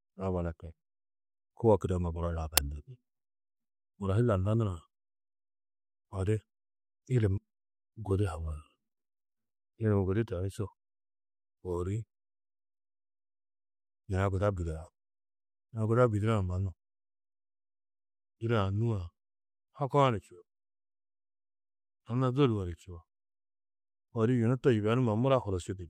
ni kubo kideŋuru muro hi landanurã, odu îlim gudi haŋaar îlim gudi su tani kohurî yina guda bîdaar yina guda bîdirã manu dîne a nûu-ã hakua ni čûo anna dôluo ni čûo odu yunu to yibenuma mura hurusčundu